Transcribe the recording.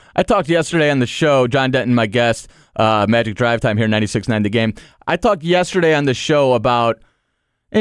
I talked yesterday on the show, John Denton, my guest, uh, Magic Drive Time here, 96.9 The Game. I talked yesterday on the show about,